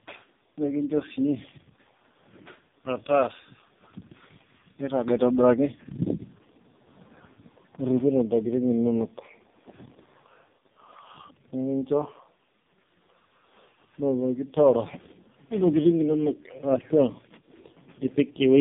nekincho sii metaa irag aitobiraki iripito ntokitin inonok nikincho notoki tooro ntokitin inonok ashua ipik ewueji